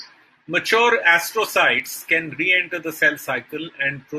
Mature astrocytes can re-enter the cell cycle and